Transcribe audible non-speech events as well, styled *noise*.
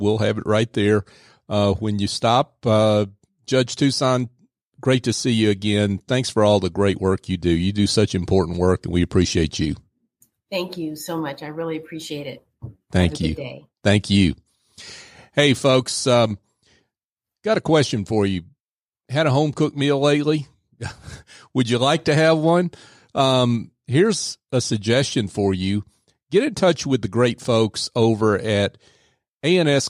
We'll have it right there uh, when you stop. Judge Tusan, great to see you again. Thanks for all the great work you do. You do such important work, and we appreciate you. Thank you so much. I really appreciate it. Thank you. Thank you. Hey, folks, um, got a question for you. Had a home cooked meal lately? *laughs* Would you like to have one? Um, here's a suggestion for you. Get in touch with the great folks over at ANS